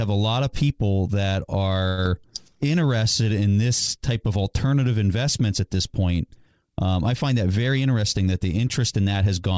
have a lot of people that are interested in this type of alternative investments at this point. Um, I find that very interesting that the interest in that has gone